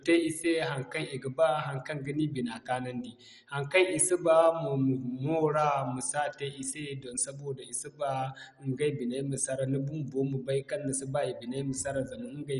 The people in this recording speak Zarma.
te i se haŋkaŋ i ga ba, haŋkaŋ ga ni bina kaanandi. Haŋkaŋ i si ba mo ma moora masi a te i se doŋ saboda i si ba ɲgay binay ma sara ni bumbo ma bay kaŋ ni si ba i binay ma sara zama ɲgay